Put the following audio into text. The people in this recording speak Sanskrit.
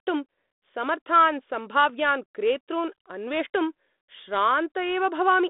द्रष्टुं समर्थान् सम्भाव्यान् क्रेतॄन् अन्वेष्टुम् श्रान्त एव भवामि।